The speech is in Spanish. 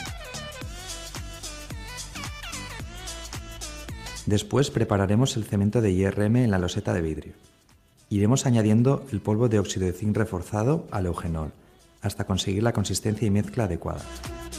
Después prepararemos el cemento de IRM en la loseta de vidrio. Iremos añadiendo el polvo de óxido de zinc reforzado al eugenol hasta conseguir la consistencia y mezcla adecuada.